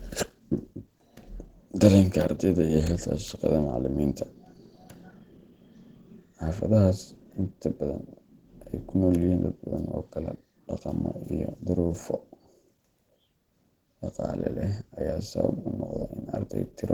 dareenka ardayda, iyo xitaa shaqada macallimiinta. Xaafadahaas oo inta badan ay ku nool yihiin dad badan oo kala dhaqamo iyo duruufo dhaqaale leh ayaa sabab u noqda in arday tiro